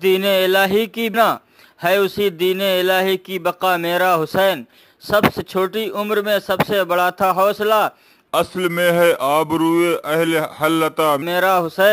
دین الہی کی بنا ہے اسی دین الہی کی بقا میرا حسین سب سے چھوٹی عمر میں سب سے بڑا تھا حوصلہ اصل میں ہے آبرو اہل حلتا میرا حسین